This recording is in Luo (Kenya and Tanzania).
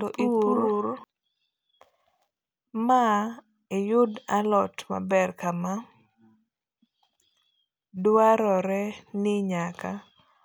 ipur ma iyud alot maber kama dwarore ni nyaka